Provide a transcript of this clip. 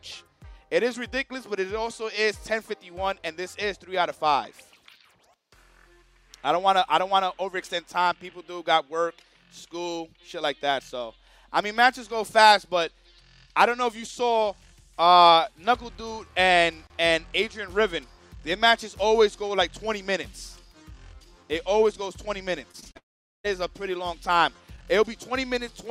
It is ridiculous, but it also is 10:51, and this is three out of five. I don't wanna, I don't wanna overextend time. People do got work, school, shit like that. So, I mean, matches go fast, but I don't know if you saw uh, Knuckle Dude and and Adrian Riven their matches always go like 20 minutes. It always goes 20 minutes, and is a pretty long time. It'll be 20 minutes,